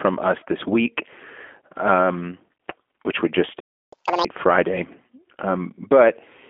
from us this week, um, which would just eliminate Friday. Um, but